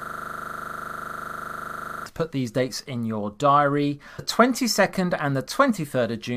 to put these dates in your diary. 22nd and the 23rd of June